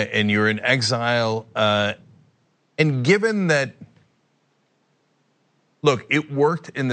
and you're in exile. and given that, look, it worked in the